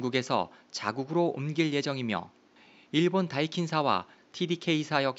중국에서 자국으로 옮길 예정이며, 일본 다이킨사와 TDK사